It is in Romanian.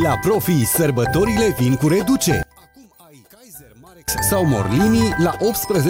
La Profi, sărbătorile vin cu reduceri. Acum ai Kaiser, Marex sau Morlini la